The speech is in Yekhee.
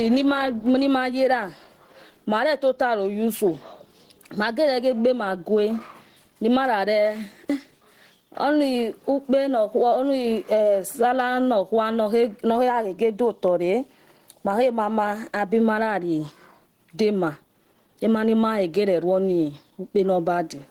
nimayera mareto to aro utso mageregiegbe mague nimarare onu ukpe nokuwa oni sallanokuwa norakhegedotone ma khemama abimara demah eman nimarakhege re rukpe nobade